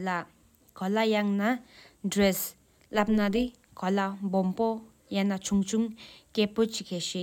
ཁོ་ལ་ཡང་ན་ནམ་གྱི་ལོ་ཡ་བོམ་པོ་ཐ་ཆུང་ ཨོ་དེམ་ཀྱེ་པོ་ཧེ་པོཔ་པོ་ཨེན།